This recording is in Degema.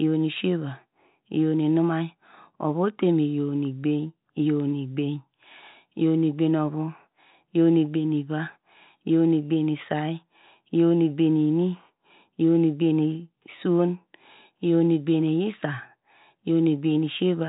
iyow nu siyeva iyow nu inuman, ovu óte mu iyow nu igbam, iyow ne igbany, iyow, nu ebany nu ovu, iyow nu eqbany nu ivi iyow nu eqbany nu sāy, iyow nu eqbany nu ini iyow nu eqbany nu suwon iyow eqbany nu yisá iyow nu eqbany nu siyeyá